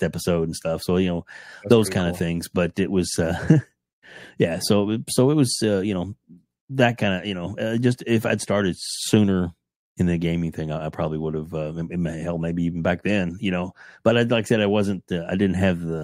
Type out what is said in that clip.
episode and stuff so you know That's those kind cool. of things but it was uh yeah so so it was uh, you know that kind of you know uh, just if i'd started sooner in the gaming thing i, I probably would have uh, hell maybe even back then you know but i like i said i wasn't uh, i didn't have the